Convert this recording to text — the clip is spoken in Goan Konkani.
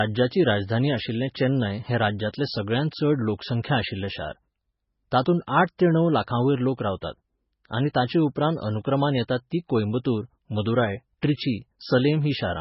राज्याची राजधानी आशिल्लें चेन्नय हें राज्यांतलें सगळ्यांत चड लोकसंख्या आशिल्लें शार. तातूंत आठ ते णव लाखांवयर लोक रावतात. आनी ताचे उपरांत अनुक्रमान येतात तीं कोयंबत्तूर, मदुराय, ट्रिची, सलेम हीं शारां